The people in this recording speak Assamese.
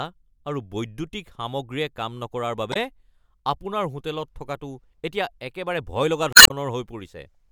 আৰু বৈদ্যুতিক সামগ্ৰীয়ে কাম নকৰাৰ বাবে আপোনাৰ হোটেলত থকাটো এতিয়া একেবাৰে ভয়লগা ধৰণৰ হৈ পৰিছে।